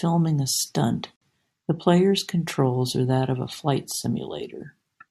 filming a stunt, the player's controls are that of a flight simulator.